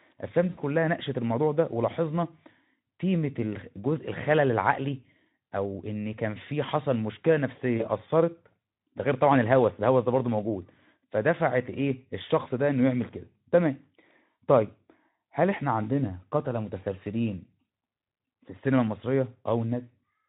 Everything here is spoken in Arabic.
الافلام كلها ناقشت الموضوع ده ولاحظنا قيمه الجزء الخلل العقلي او ان كان في حصل مشكله نفسيه اثرت ده غير طبعا الهوس الهوس ده برضه موجود فدفعت ايه الشخص ده انه يعمل كده تمام طيب هل احنا عندنا قتله متسلسلين في السينما المصريه اه والنبي